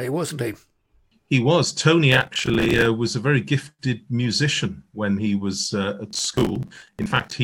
wasn't he? He was. Tony actually uh, was a very gifted musician when he was uh, at school. In fact,